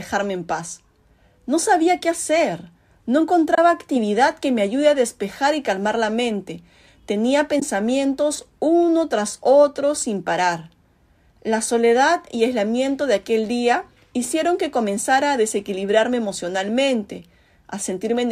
dejarme en paz. No sabía qué hacer. No encontraba actividad que me ayude a despejar y calmar la mente. Tenía pensamientos uno tras otro sin parar. La soledad y aislamiento de aquel día hicieron que comenzara a desequilibrarme emocionalmente a sentirme